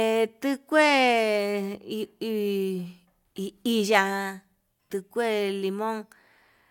tikue hi hi, hi hi ya'a tukue limón